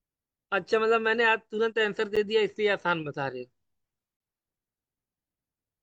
अच्छा मतलब मैंने आज तुरंत आंसर दे दिया इसलिए आसान बता रहे हो